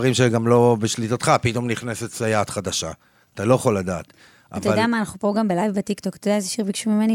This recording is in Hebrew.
שגם לא בשליטתך, פתאום נכנסת סייעת חדשה. אתה לא יכול לדעת. אתה אבל... יודע מה, אנחנו פה גם בלייב בטיקטוק, אתה יודע איזה שיר ביקשו ממני?